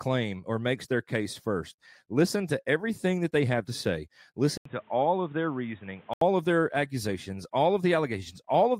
claim or makes their case first. Listen to everything that they have to say. Listen to all of their reasoning, all of their accusations, all of the allegations, all of